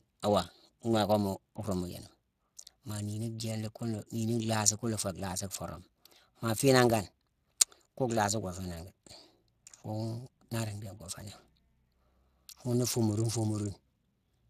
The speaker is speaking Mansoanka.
awaa, mmookama nruumu jaanangh. Maa niini jééna-kuna-niini nmlhaasima kuna féé nlhaasi foroma. Maa fiinangh kane, kune lhaasi go féénangh dé. Kune, naada ndhééne ngo féénangh. Ghune nu foomorune foomorune: